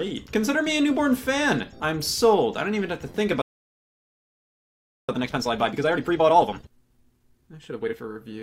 Consider me a newborn fan. I'm sold. I don't even have to think about the next pencil I buy because I already pre-bought all of them. I should have waited for reviews.